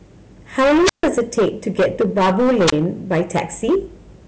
how long does it take to get to Baboo Lane by taxi